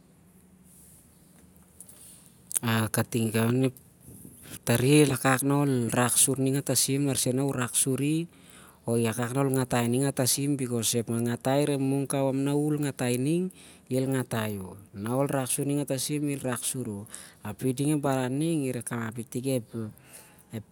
Ah- katingau onep tari el wakak nah olrak sur ninga tasin larsen nah ol rak suri, o- i- akak nah ol ngatai ning a tasim larep ngangatai ireh mung nah u ngatai i- ap- el- ngatai u ap nah ol rak sun ninga tasim api- api- el rak sur- u- senaloh. Api ding ep baran ning ireh kamap itik ep